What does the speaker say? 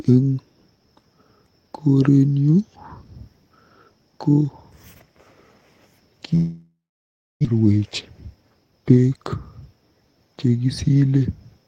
Eng korenyu, ko kikeborborwech beek chekisile.